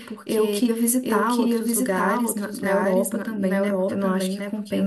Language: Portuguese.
Porque eu queria visitar outros lugares na, na Europa também, né? Porque eu não acho que compensa